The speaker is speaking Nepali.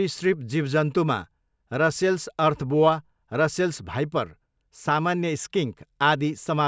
सरीसृप जीवजन्तुमा Russell's earth boa, Russell's viper, सामान्य स्किन्क आदि